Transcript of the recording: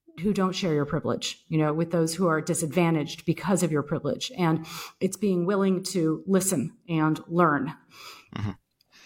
who don't share your privilege you know with those who are disadvantaged because of your privilege and it's being willing to listen and learn mm-hmm.